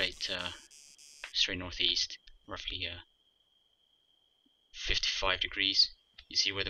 uh, straight northeast, roughly uh, 55 degrees. You see where the